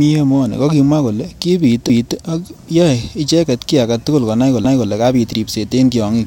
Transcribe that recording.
emoni kokimwankole kibit ak yori icheket ki age tugul konai kole kabit ribset eng tyongik